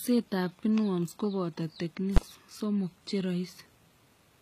ab pinworms kobooto techniques somok cheroisi